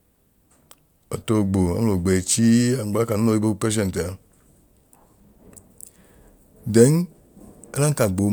ọtu ogbo mẹmlogbeyi chii ngbẹla k'anu n'oyibo hi ku patienti a. Then ọdan ka gboo